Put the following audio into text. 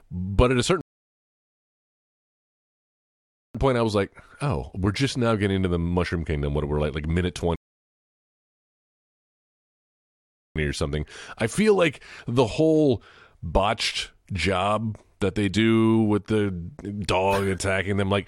But at a certain point, I was like, "Oh, we're just now getting into the Mushroom Kingdom. What we're like, like minute twenty or something." I feel like the whole botched job that they do with the dog attacking them. Like,